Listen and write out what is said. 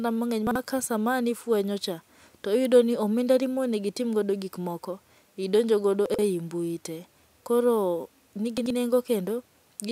mang'eny ma ka sama ang' ifuenyo cha iyudo ka omendani mane onego itim godo gik moko , idonjo godo ei mbui te. To koro nigi nengo kendo